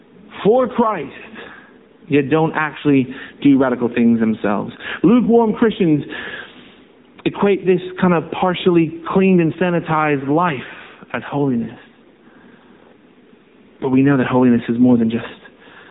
for Christ, yet don't actually do radical things themselves. Lukewarm Christians equate this kind of partially cleaned and sanitized life as holiness. But we know that holiness is more than just